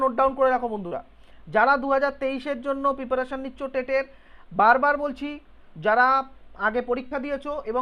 note down করে রাখো বন্ধুরা যারা দু হাজার জন্য প্রিপারেশান নিচ্ছ টেটের বারবার বলছি যারা আগে পরীক্ষা দিয়েছো এবং